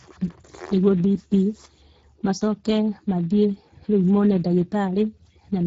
nĩguo BP, macoke mathiĩ rĩu mone ndagĩtarĩ, na